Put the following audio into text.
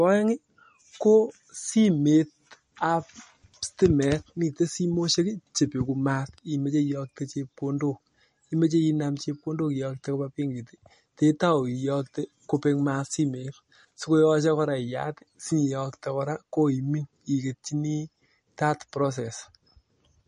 oeng ko simet ap stimet mite simoshek chepeku maat imoche iyokte chepkondok imoche inam chepkondok iyokte koba benkit ketou iyokte kopek maat simet sikoyoche kora iyat siyokte kora koimin iketchini that process